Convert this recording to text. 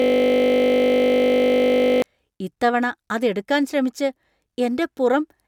cylinder ഇത്തവണ അതെടുക്കാന്‍ ശ്രമിച്ച് എന്‍റെ പുറം